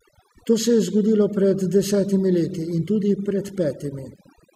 To se je zgodilo pred desetimi leti in tudi pred petimi.